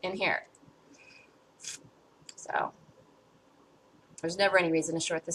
in here. So there's never any reason to short this